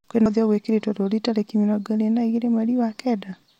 kwĩ na wothe ũgũĩkĩrĩtwo rũũri tarĩki mĩrongo ĩrĩ na igĩrĩ mweri wa kenda